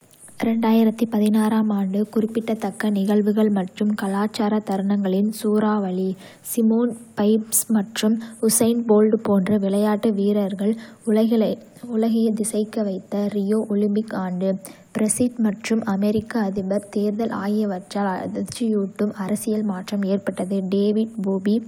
ஆம் ஆண்டு குறிப்பிடத்தக்க நிகழ்வுகள் மற்றும் கலாச்சார தருணங்களின் சூறாவளி. சிமோன் பைல்ஸ் மற்றும் உசைன் போல்ட் போன்ற விளையாட்டு வீரர்கள் உலகையே திகைக்க வைத்த ரியோ ஒலிம்பிக் ஆண்டு, பிரெக்சிட் மற்றும் அமெரிக்க அதிபர் தேர்தல் ஆகியவற்றால் அதிர்ச்சியூட்டும் அரசியல் மாற்றம் ஏற்பட்டது. டேவிட் போவி,